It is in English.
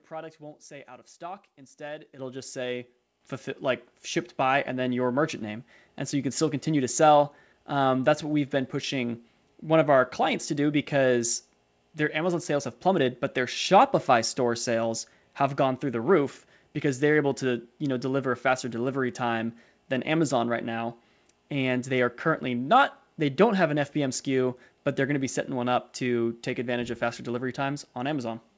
product won't say out of stock. Instead, it'll just say like shipped by and then your merchant name. And so you can still continue to sell. Um, that's what we've been pushing one of our clients to do because their Amazon sales have plummeted, but their Shopify store sales have gone through the roof because they're able to, you know, deliver a faster delivery time than Amazon right now. And they are currently not, they don't have an FBM SKU, but they're going to be setting one up to take advantage of faster delivery times on Amazon.